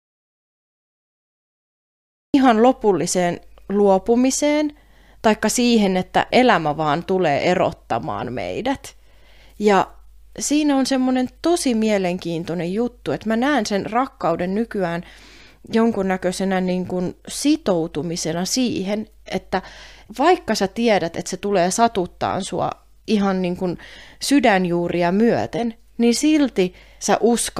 ihan lopulliseen luopumiseen, taikka siihen, että elämä vaan tulee erottamaan meidät. Ja siinä on semmoinen tosi mielenkiintoinen juttu, että mä näen sen rakkauden nykyään jonkunnäköisenä niin kuin sitoutumisena siihen, että vaikka sä tiedät, että se tulee satuttaan sua ihan niin kuin sydänjuuria myöten, niin silti sä uskallat